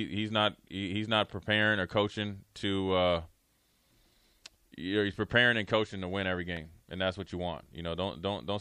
he's not he, he's not preparing or coaching to uh, you are he's preparing and coaching to win every game, and that's what you want. You know, don't don't don't